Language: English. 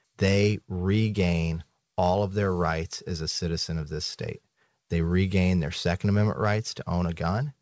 they regain all of their rights as a citizen of this state they regain their Second Amendment rights to own a gun,